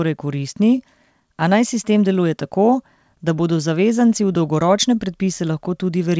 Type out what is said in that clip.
torej koristni, a naj sistem deluje tako, da bodo zavezanci v dolgoročne predpise lahko tudi